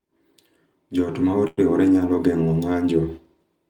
Jo ot ma oriwre nyalo geng’o ng’anjo